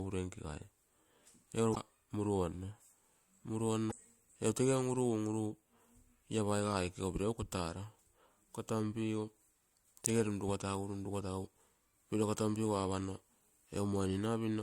kopure nkegai. Egu roba muruonno ee tege un-urugu, un-urugu lago paikaa egu kotaro. Kotopingu tege runrugotagui runrugotagu piro kotopipigu apanno egu moininna pinno